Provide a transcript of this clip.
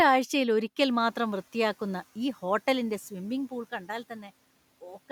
രണ്ടാഴ്ചയിൽ ഒരിക്കൽ മാത്രം വൃത്തിയാക്കുന്ന ഈ ഹോട്ടലിന്‍റെ സ്വിമ്മിംഗ് പൂൾ കണ്ടാൽ തന്നെ